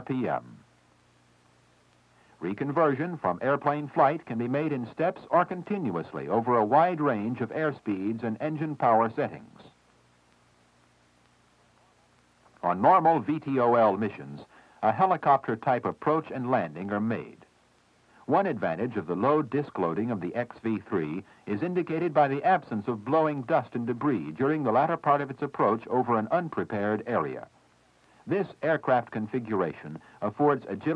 RPM. Reconversion from airplane flight can be made in steps or continuously over a wide range of airspeeds and engine power settings. On normal VTOL missions, a helicopter-type approach and landing are made. One advantage of the low disk loading of the XV-3 is indicated by the absence of blowing dust and debris during the latter part of its approach over an unprepared area. This aircraft configuration affords agility